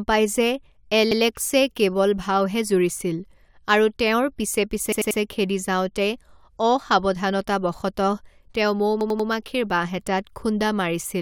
পায় যে এলেক্সে কেৱল ভাওহে জুৰিছিল আৰু তেওঁৰ পিছে পিছে খেদি যাওঁতে অসাৱধানতাৱশতঃ তেওঁ মৌমাখিৰ বাহ এটাত খুন্দা মাৰিছিল।